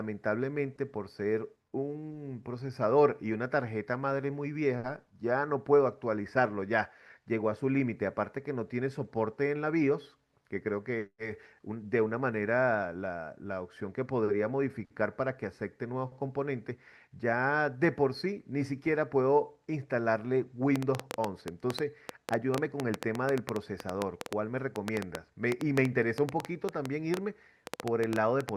lamentablemente por ser un procesador y una tarjeta madre muy vieja, ya no puedo actualizarlo, ya llegó a su límite. Aparte que no tiene soporte en la BIOS, que creo que eh, un- de una manera la, la opción que podría modificar para que acepte nuevos componentes, ya de por sí ni siquiera puedo instalarle Windows 11. Entonces, ayúdame con el tema del procesador. ¿Cuál me recomiendas? Me- y me interesa un poquito también irme por el lado de